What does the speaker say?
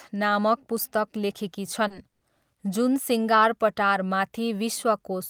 नामक पुस्तक लेखेकी छन् जुन 'सिँगारपटारमाथि विश्वकोश